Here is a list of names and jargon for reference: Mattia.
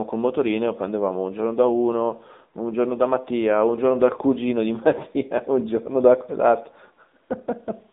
col motorino e poi andavamo un giorno da uno, un giorno da Mattia, un giorno dal cugino di Mattia, un giorno da quell'altro.